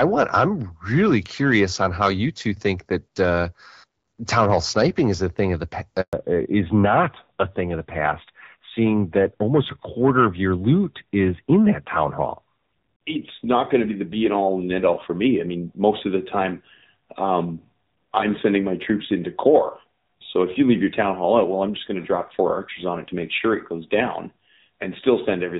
want, I'm really curious on how you two think that, uh, town hall sniping is a thing of the uh, uh, is not a thing of the past. Seeing that almost a quarter of your loot is in that town hall, it's not going to be the be and all and end all for me. I mean, most of the time, um, I'm sending my troops into core. So if you leave your town hall out, well, I'm just going to drop four archers on it to make sure it goes down and still send everything